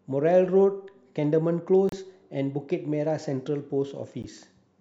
Morley Road Cantonment Close and Bukit Merah Central Post Office